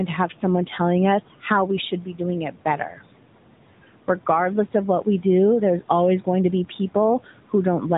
to have someone telling us how we should be doing it better. Regardless of what we do, there's always going to be people who don't